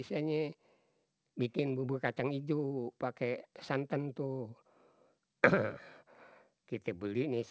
istilahnye bikin bubur kacang ijo pake santen tuh, kite beli ni